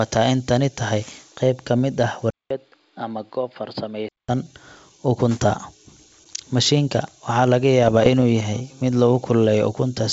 muuqataa in tani tahay qeyb ka mid ah warshad ama goob farsameynaysa ukunta. Mashiinka waxaa laga yaabaa inuu yahay mid lagu kululeeyo ukunta